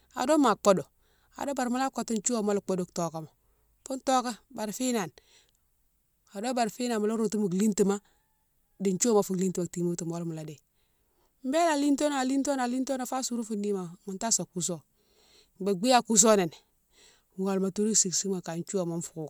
ado ma bodou, ado bari mola kotou thiouwouma bodou tokamo, foune toké bari finane, ado bari finane mola routou mo litima di thiouwouma fou litima tibate tou molé mola déye, bélé a lito nan- a lito nan- a lito nan fa sourou fou nima ghouta sa kousou. Boke bi a kousoné ni gholma tourou sike sike ma ka thiouwouma fougane